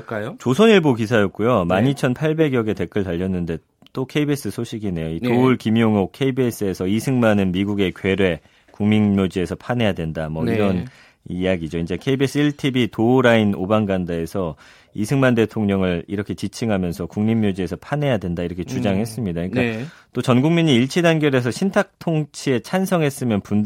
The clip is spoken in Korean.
뭘까요? 조선일보 기사였고요. 네. 12,800여 개 댓글 달렸는데 또 KBS 소식이네요. 이 네. 도울 김용옥 KBS에서 이승만은 미국의 괴뢰 국민묘지에서 파내야 된다. 뭐 네. 이런 이야기죠. 이제 KBS 1TV 도우라인 오방간다에서 이승만 대통령을 이렇게 지칭하면서 국립묘지에서 파내야 된다 이렇게 음. 주장했습니다. 그러니까 네. 또전 국민이 일치 단결해서 신탁 통치에 찬성했으면 분단도